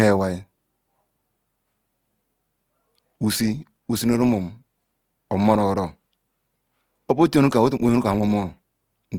iwai wusiri pumun oro obu otu yin runka womo ron nu